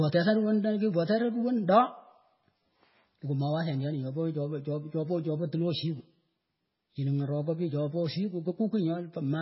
kikupotesan ruwan kipotesan ruwon doh likuh mawasen chonih cho poh cho poh cho poh tleh usiku ngarakah pich chorah usiku kukiy nyopah maana